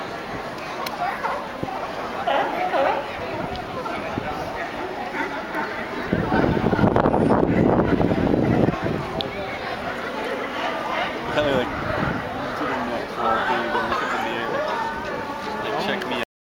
of like me